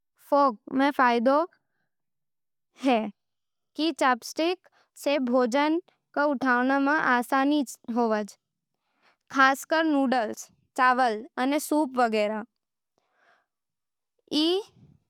में फ़ायदा ई है कि चॉपस्टिक सै भोजन ने उठाण में आसानी होवे, खासकर नूडल्स, चावल अने सूप वगैरह। ई